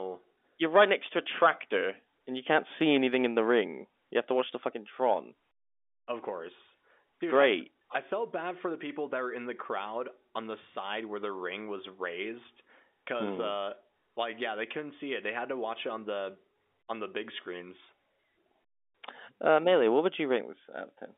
You're right next to a tractor, and you can't see anything in the ring. You have to watch the fucking Tron. Of course, dude. Great. I, f- I felt bad for the people that were in the crowd on the side where the ring was raised, because, hmm. uh, like, yeah, they couldn't see it. They had to watch it on the on the big screens. Uh, Melee, what would you rate this out of ten?